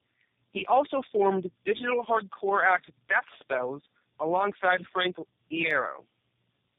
He also formed digital hardcore act, Death Spells, alongside Frank Iero.